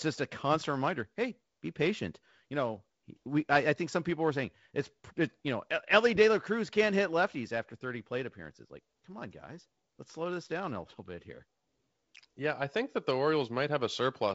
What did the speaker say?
just a constant reminder: hey, be patient. You know, we I, I, think some people were saying it's it, you know Elly De La Cruz can't hit lefties after 30 plate appearances. Like, come on, guys, let's slow this down a little bit here. Yeah, I think that the Orioles might have a surplus